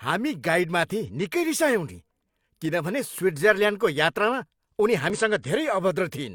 हामी गाइडमाथि निकै रिसायौँ नि किनभने स्विजरल्यान्डको यात्रामा उनी हामीसँग धेरै अभद्र थिइन्।